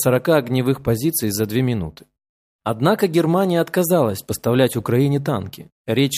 40 огневых позиций за 2 минуты. Однако Германия отказалась поставлять Украине танки. Речь